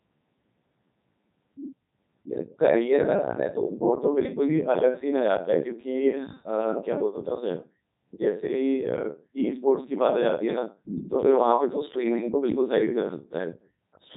यार करियर बनाना है तो वो तो बिल्कुल ही अलग सीन आ जाता है क्योंकि अ, क्या बोलते हैं उसे जैसे ही ई स्पोर्ट्स की बात आ जाती है ना तो फिर वहां पे तू स्ट्रीमिंग को बिल्कुल साइड कर सकता है